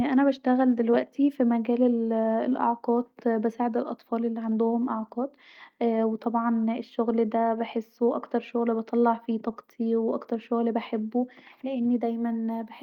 انا بشتغل دلوقتي في مجال الاعاقات يساعد الأطفال الي عندهم إعاقات وطبعا الشغل ده بحسه اكتر شغل بطلع فيه طاقتي واكتر شغل بحبه لاني دايما بحس